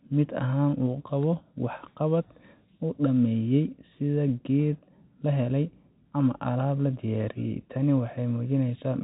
mid ahna uu qabo waxqabad uu dhammeeyey, sida geed la beelay ama alaab la diyaariyey. Tani waxay muujinaysaa